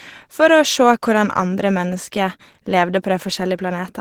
For å sjå hvordan andre mennesker levde på de forskjellige planetene.